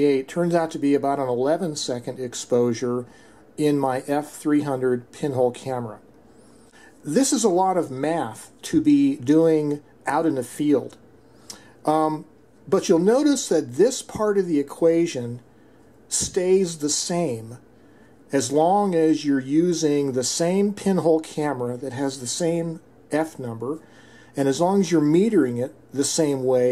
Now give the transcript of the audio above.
turns out to be about an 11 second exposure in my F300 pinhole camera. This is a lot of math to be doing out in the field. Um, but you'll notice that this part of the equation stays the same as long as you're using the same pinhole camera that has the same F number. And as long as you're metering it the same way